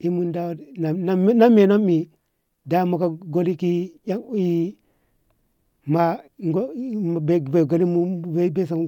in munda nameno mi da ma gulki au ae